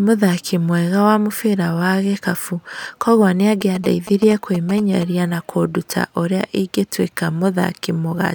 muthaki mwega wa mubira wa gĩkabu kwoguo nĩangĩandeithirie kwĩmenyeria na akĩnduta urĩa ingĩtuika muthaki